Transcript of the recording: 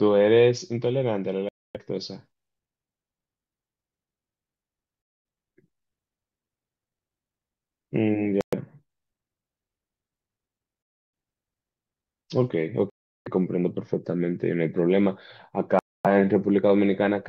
Tú eres intolerante a la lactosa. Mm, ya. Ok, ok, comprendo perfectamente, no hay problema. Acá en República Dominicana